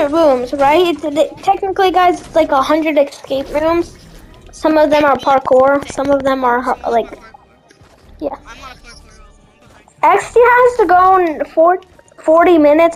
rooms, right? it, technically, guys, it's like 100 escape rooms. Some of them are parkour, some of them are, like, yeah. XT has to go in 40 minutes